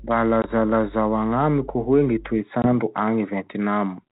Mba lazalazao agnamiko hoe gny toetsandro agny Vietnam?